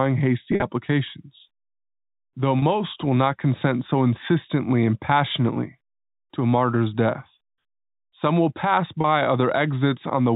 hasty applications. Though most will not consent so insistently and passionately to a martyr's death, some will pass by other exits on the